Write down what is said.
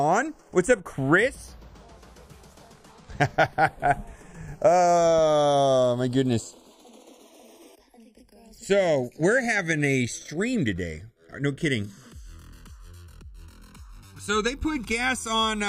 John? What's up, Chris? oh, my goodness. So we're having a stream today. Uh, no kidding. So they put gas on.